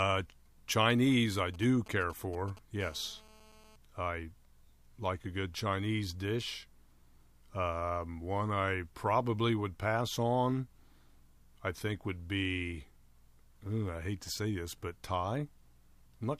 Chinese, I do care for, yes. I like a good Chinese dish. Um, one I probably would pass on, I think, would be ooh, I hate to say this, but Thai. I'm not